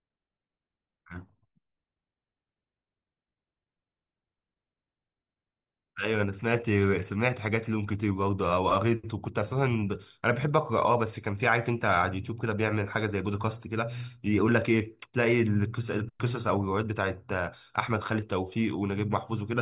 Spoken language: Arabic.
ايوه انا سمعت سمعت حاجات لهم كتير برضه او قريت وكنت اساسا ب... انا بحب اقرا اه بس كان في عارف انت على اليوتيوب كده بيعمل حاجه زي بودكاست كده يقول لك ايه تلاقي القصص القصص او الروايات بتاعت احمد خالد توفيق ونجيب محفوظ وكده